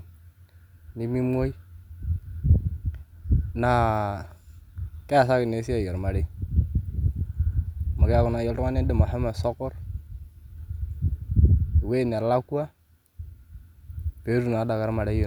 nimimuoi naa keasaki sii esiai ormarei, amu keaku naii oltungani iindim ashomo sokor eweji nelakwa, peetum naa adake ormarei